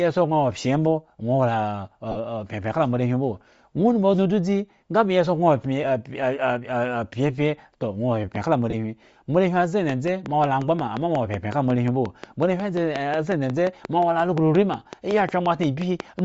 iyieson wopshyembo ŋwo wola opyapyan kala moarehwin mbo, ŋwo numu odŋe dzudzi nga ba iyieson pyepye toh ŋwo wola pyapyan kala moarehwi, moarehwin aze dzendze moawo la amgba ma, ama mo awo pyapyan kala moarehwin mbo, moarehwin aze dzendze mo awo la algo rurii ma ayiakhre, mo atŋa ibyiha,